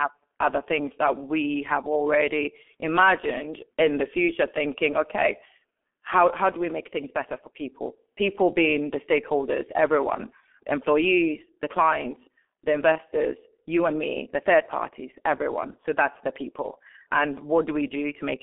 have other things that we have already imagined in the future, thinking, okay, how, how do we make things better for people? People being the stakeholders, everyone, employees, the clients, the investors, you and me, the third parties, everyone. So that's the people. And what do we do to make